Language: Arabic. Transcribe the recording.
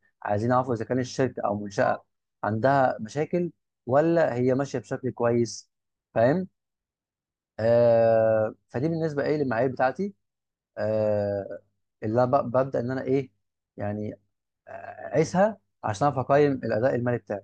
عايزين يعرفوا اذا كان الشركه او منشاه عندها مشاكل ولا هي ماشيه بشكل كويس فاهم آه فدي بالنسبه ايه للمعايير بتاعتي آه اللي أنا ب- ببدا ان انا ايه يعني آه، اقيسها عشان اعرف اقيم الاداء المالي بتاعي